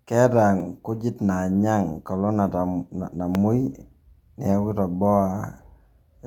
keeta nkujit naanya nkolong namoii naaku keitoboa